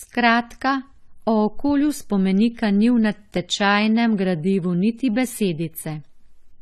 Skratka, o okolju spomenika ni v natečajnem gradivu niti besedice.